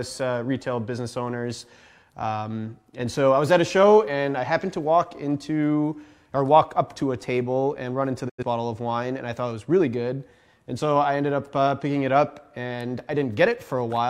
us uh, retail business owners. Um, and so I was at a show and I happened to walk into or walk up to a table and run into bottle of wine and I thought it was really good. And so I ended up uh, picking it up and I didn't get it for a while